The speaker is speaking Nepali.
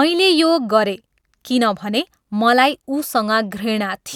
मैले यो गरेँ, किनभने मलाई उसँग घृणा